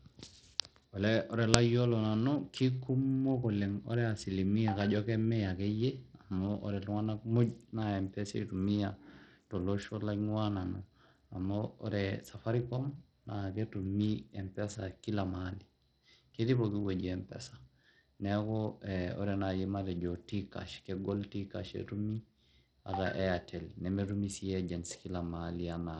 Olee kore layiolo nanu keikumok oleng ore asilimia kajo kemia akeyie amu kore iltung'anak muj naa empesa eitumia tolosho laing'uaa nanu amu kore  safaricom naake etumi empesa kila mahali ketii pooki wueji empesa neaku eh ore nai ematejo tiikash kegol tiikash etumi ata airtel nemetumi sii agents kila mahali anaa